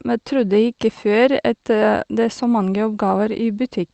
me Trodde ikke før at det er så mange oppgaver i butikken.